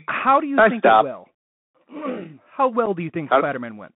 how do you think it will? how well do you think Spider-Man went?